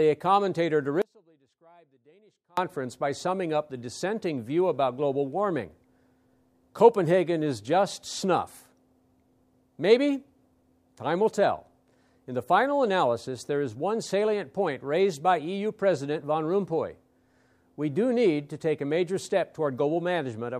a commentator derisively conference by summing up the dissenting view about global warming. Copenhagen is just snuff. Maybe? Time will tell. In the final analysis, there is one salient point raised by EU President Van Rompuy. We do need to take a major step toward global management of